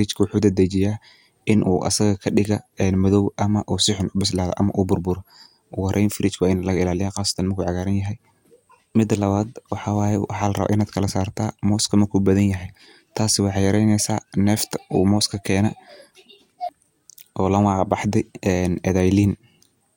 qasatan inu asaga kadiga madow ama sixun ubislado ama u burburo, ogu horeyn waini fridge ka laga ilaliya qasatan marku cagaran yahay, mida lawaad waxaa wayee waxaa larawaa ina kalasarto moska marku bathan yahay tas wexey yareyneysa nefta u moska kena o lamagac baxde erey liin,